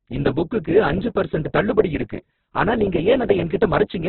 இந்த புக்குக்கு அஞ்சு பெர்சண்ட் தள்ளுபடி இருக்கு, ஆனா நீங்க ஏன் அத என்கிட்ட மறைச்சீங்க?